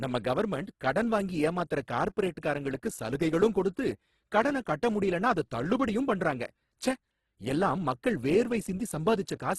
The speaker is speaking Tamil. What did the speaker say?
நம்ம கவர்ன்மெண்ட் கடன் வாங்கி ஏமாத்தற கார்ப்பரேட்காரங்களுக்கு சலுகைகளும் கொடுத்து கடன கட்ட முடியலனா அத தள்ளுபடியும் பண்ணிடுறாங்க, ச்சே! எல்லாம் மக்கள் வேர்வை சிந்தி சம்பாதிச்ச காசு